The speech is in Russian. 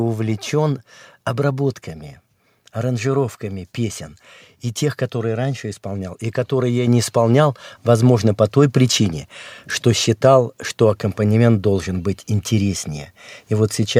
увлечен обработками, аранжировками песен и тех, которые раньше исполнял, и которые я не исполнял, возможно, по той причине, что считал, что аккомпанемент должен быть интереснее. И вот сейчас